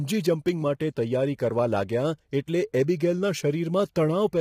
bungee jumping માટે તૈયારી કરવા લાગ્યાં એટલે એબીગેલના શરીરમાં તણાવ